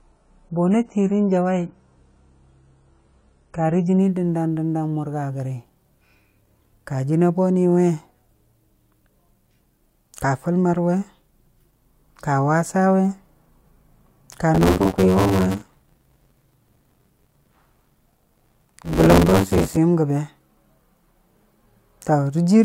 bona tiirii jaʊwei kara jɨnii dandang dandang murga gari, ka jɨna boniyʊ we, ka fʊlmar we, ka wasa we, ka nʊng ka kwiwʊng we, gʊllam ban swi swiyam gabe, to rajii